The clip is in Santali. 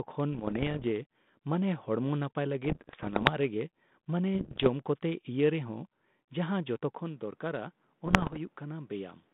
ᱡᱚᱛᱚᱠᱷᱚᱱ ᱢᱚᱱᱮᱭᱟ ᱡᱮ, ᱢᱟᱱᱮ ᱦᱚᱲᱢᱚ ᱱᱟᱯᱟᱭ ᱞᱟᱹᱜᱤᱫ ᱥᱟᱱᱟᱢᱟᱜ ᱨᱮ ᱜᱮ ᱢᱟᱱᱮ ᱡᱚᱢ ᱠᱚᱛᱮ ᱤᱭᱟᱹ ᱨᱮᱦᱚᱸ ᱡᱟᱦᱟ ᱡᱚᱛᱚᱠᱷᱚᱱ ᱫᱚᱨᱠᱟᱨᱟ ᱚᱱᱟ ᱦᱩᱭᱩᱜ ᱠᱟᱱᱟ ᱵᱮᱭᱟᱢ᱾